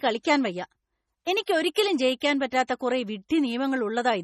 കളിക്കാൻ വയ്യാ. എനിയ്ക്ക് ഒരിക്കലും ജയിക്കാൻ പറ്റാത്ത കുറെ വിഡ്ഢി നിയമങ്ങൾ ഉള്ളതാ ഇത്.